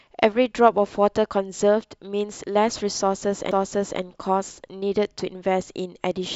every drop of water conserved means less resources and costs needed to invest in additional